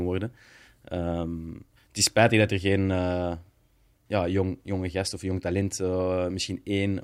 worden. Ehm, het is spijtig dat er geen eh, ja, jong, jonge gast of jong talent misschien één